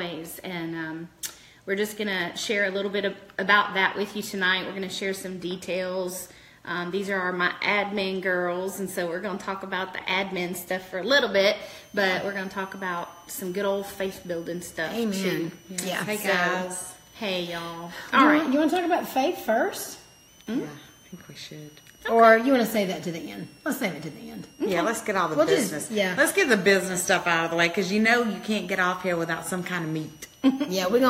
ways. And um, we're just gonna share a little bit of, about that with you tonight. We're gonna share some details. Um, these are our my admin girls, and so we're gonna talk about the admin stuff for a little bit, but we're gonna talk about some good old faith building stuff Amen. too. Yes. Yeah. Hey guys. So, hey y'all. All you right. Want, you want to talk about faith first? Hmm? Yeah, I think we should. Okay. Or you want to save that to the end? Let's save it to the end. Okay. Yeah, let's get all the we'll business. Just, yeah, let's get the business stuff out of the way because you know you can't get off here without some kind of meat. yeah, we're